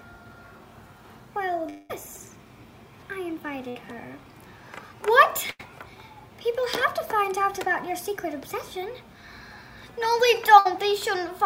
hated her. What? People have to find out about your secret obsession. No, they don't. They shouldn't